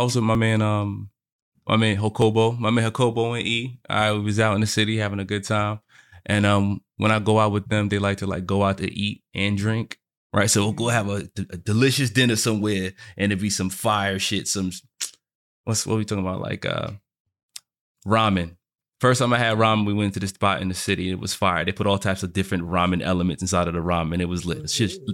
was with my man um, my man Hokobo, my man Hokobo and E. I was out in the city having a good time, and um, when I go out with them, they like to like go out to eat and drink. Right, so we'll go have a, a delicious dinner somewhere, and it'd be some fire shit, some what's what we talking about? Like uh ramen. First time I had ramen, we went to this spot in the city. It was fire. They put all types of different ramen elements inside of the ramen. It was lit. It's just mm-hmm.